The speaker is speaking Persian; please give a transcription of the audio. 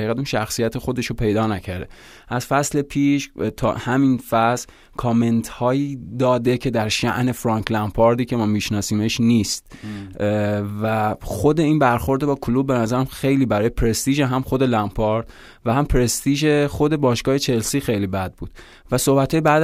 اون شخصیت خودش رو پیدا نکرده از فصل پیش تا همین فصل کامنت هایی داده که در شعن فرانک لمپاردی که ما میشناسیمش نیست و خود این برخورد با کلوب به نظرم خیلی برای پرستیژ هم خود لمپارد و هم پرستیژ خود باشگاه چلسی خیلی بد بود و صحبت بعد